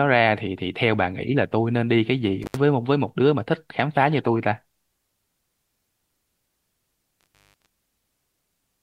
ra thì thì theo bà nghĩ là tôi nên đi cái gì với một với một đứa mà thích khám phá như tôi ta?